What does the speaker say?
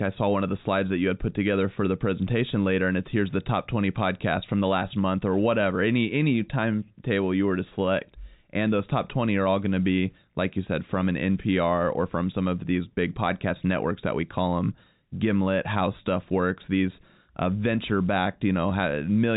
I saw one of the slides that you had put together for the presentation later, and it's here's the top 20 podcasts from the last month or whatever, any any timetable you were to select. And those top 20 are all going to be, like you said, from an NPR or from some of these big podcast networks that we call them Gimlet, How Stuff Works, these uh, venture backed, you know, millions